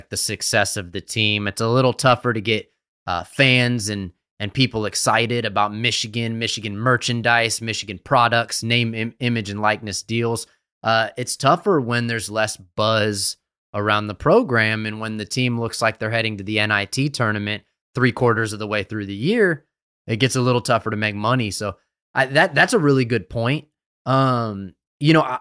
like the success of the team it's a little tougher to get uh, fans and and people excited about michigan michigan merchandise michigan products name Im- image and likeness deals uh, it's tougher when there's less buzz around the program and when the team looks like they're heading to the nit tournament three quarters of the way through the year it gets a little tougher to make money so I, that that's a really good point um, you know, I,